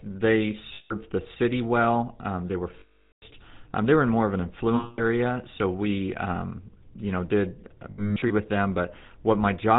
they served the city well, um, they were focused. Um, they were in more of an affluent area, so we um, you know, did ministry with them. But what my job